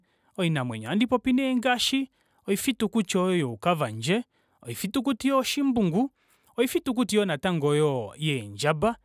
oinamwenyo ohandi popi nee ngaashi oifitukuti oyo yoo kavandje ofitukuti yoo shimbungu ofitukuti oyo natango yoo yeendjaba